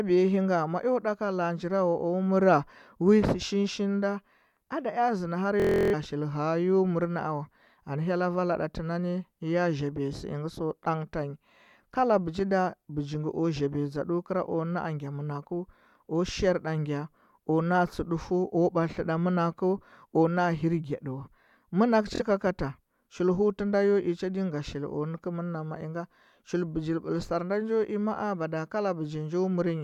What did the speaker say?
biya hɚ nga ma eo nda ka la, a njrawawa’a o mɚra wi sl shinshin nda ada ea zɚndɚ lar nda shili hea yo mɚr na, a anɚ hyella vala ɗati nanɚ zhibiya sɚmgɚ so tan tan nyi kala bɚgi da bogi ngɚ o zhibiya dȝaddu kɚr o na’a gya manakɚ o shor da gya o na, a tsɚ dufu o batlitɚ ɗa manakɚu o na, a hirgyadi manakɚ u cha kakata chul hutu nda yo, i cha ɗɚnga shili o nɚkɚmɚn na mai nga chul bɚgir bɚlsar nda njo i gɚ ma. a mada kala bɚgi njo mɚr nyi